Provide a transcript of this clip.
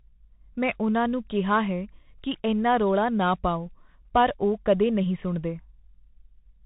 ਮੈਂ ਉਨ੍ਹਾਂ ਨੂੰ ਕਿਹਾ ਹੈ ਕੀ ਇੰਨਾ ਰੌਲਾ ਨਾ ਪਾਓ, ਪਰ ਉਹ ਕਦੇ ਨਹੀਂ ਸੁਣਦੇ।